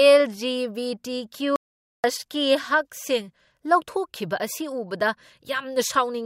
L. G. B. T. ꯀ꯭ꯌꯨ.ꯄ꯭ꯂꯁꯀꯤ ꯍꯛꯁꯤꯡ ꯂꯧꯊꯣꯛꯈꯤꯕ ꯑꯁꯤ ꯎꯕꯗ ꯌꯥꯝꯅ ꯁꯥꯎꯅꯤꯡꯢ꯫